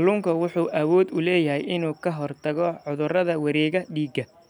Kalluunku wuxuu awood u leeyahay inuu ka hortago cudurrada wareegga dhiigga.